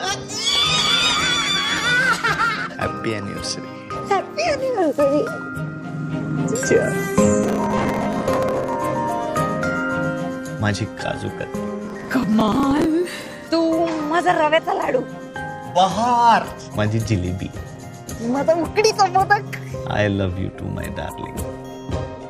happy anniversary happy anniversary माझी काजू कत कमाल तू माझा रव्याचा लाडू बहार माझी जिलेबी माझा उकडीचा मोदक I love you too my darling